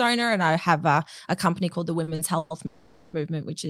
owner, and I have a, a, company called the Women's Health Movement, which